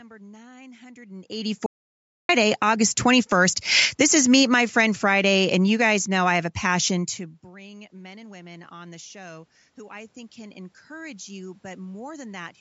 number 984. Friday, August 21st. This is Meet My Friend Friday, and you guys know I have a passion to bring men and women on the show who I think can encourage you, but more than that,